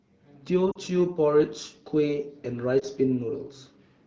Teochew Porridge Kuih and Rice Pin Noodles